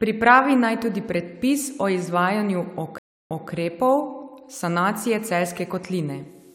Pripravi naj tudi predpis o izvajanju ukrepov sanacije Celjske kotline.